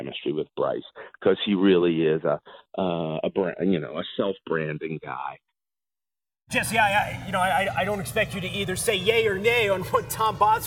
chemistry with Bryce because he really is a uh, a brand, you know a self branding guy. Jesse, I, I, you know I, I don't expect you to either say yay or nay on what Tom Boswell